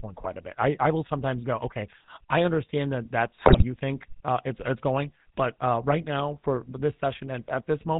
one quite a bit. I, I will sometimes go, okay, I understand that that's how you think uh, it's it's going, but uh, right now for this session and at this